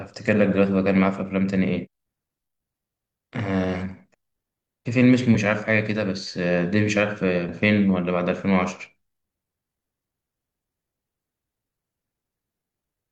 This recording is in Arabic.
هفتكر لك دلوقتي هو كان معاه في افلام تاني ايه آه في فيلم اسمه مش عارف حاجة كده بس آه، ده مش عارف آه، الألفين ولا بعد ألفين وعشرة